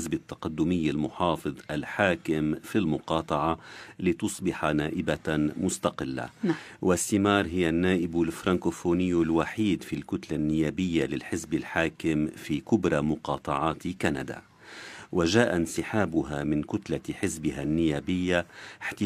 التقدمي المحافظ الحاكم في المقاطعة لتصبح نائبة مستقلة نعم. وسيمار هي النائب الفرنكوفوني الوحيد في الكتلة النيابية للحزب الحاكم في كبرى مقاطعات كندا وجاء انسحابها من كتلة حزبها النيابية